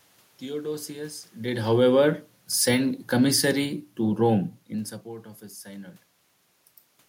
Theodosius, did however, send commissaries to Rome in support of his synod.